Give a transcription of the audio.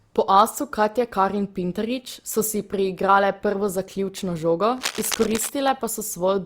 Po asu Katje Karin Pintarič so si priigrale prvo zaključno žogo, izkoristile pa so svojo